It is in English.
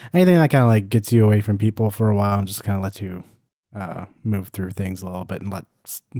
Anything that kind of like gets you away from people for a while and just kind of lets you uh, move through things a little bit and let